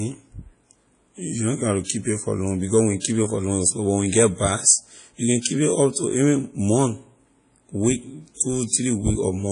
in you na gatto keep it for long because when you keep it for long it will spoil but when you get bass you can keep it up to even month, week two three week or month